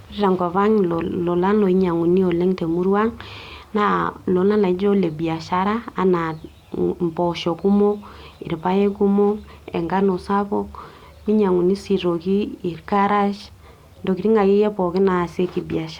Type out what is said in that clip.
ore tenkop ang ilolan oinyiang'uni oleng te murua ang naa ilolan laijo ile biashara, anaa impoosho kumok, irpaek kumok, engano sapuk, ninyiang'uni sii aitoki ilkarash intokitin akeyie pookin naasieki biashara.